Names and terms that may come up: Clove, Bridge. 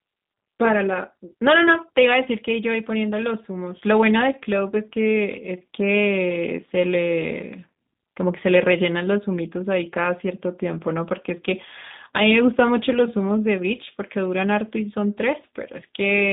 para la. No, no, no. Te iba a decir que yo ahí poniendo los humos. Lo bueno de Clove es que es que se le. Como que se le rellenan los humitos ahí cada cierto tiempo, ¿no? Porque es que a mí me gustan mucho los humos de Bridge porque duran harto y son tres, pero es que